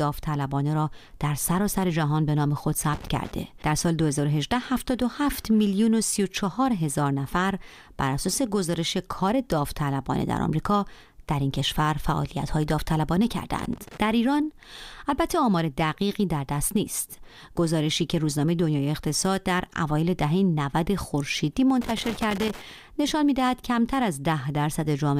داوطلبانه را در سراسر جهان به نام خود ثبت کرده در سال 2018 77 میلیون و 34 هزار نفر بر اساس گزارش کار داوطلبانه در آمریکا در این کشور فعالیت های داوطلبانه کردند در ایران البته آمار دقیقی در دست نیست گزارشی که روزنامه دنیای اقتصاد در اوایل دهه 90 خورشیدی منتشر کرده نشان میدهد کمتر از ده درصد جامعه